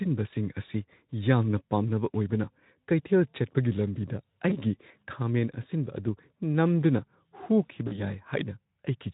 ꯑꯁꯤꯟꯕꯁꯤꯡ ꯑꯁꯤ ꯌꯥꯝꯅ ꯄꯥꯝꯅꯕ ꯑꯣꯏꯕꯅ, ꯀꯩꯊꯦꯜ ꯆꯠꯄꯒꯤ ꯂꯝꯕꯤꯗ ꯑꯩꯒꯤ ꯈꯥꯃꯦꯟ ꯑꯁꯤꯟꯕ ꯑꯗꯨ ꯅꯝꯗꯨꯅ ꯍꯨꯈꯤꯕ ꯌꯥꯏ ꯍꯥꯏꯅ ꯑꯩ ꯀꯤꯖꯩ꯫